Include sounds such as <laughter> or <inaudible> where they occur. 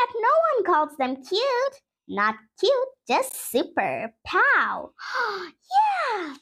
bet no one calls them cute. Not cute, just super. Pow! <gasps> yeah!